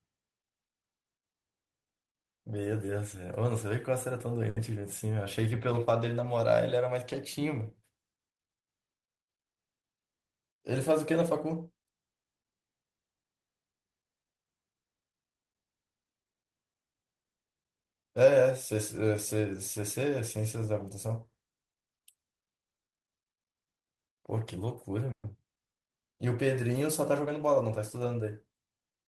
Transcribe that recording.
Meu Deus, eu não sabia que o Costa era tão doente, gente, assim. Eu achei que pelo fato dele namorar, ele era mais quietinho. meu. Ele faz o que na facu? É, é, C- C- C- Ciências da Computação. Pô, que loucura. meu. E o Pedrinho só tá jogando bola, não tá estudando daí.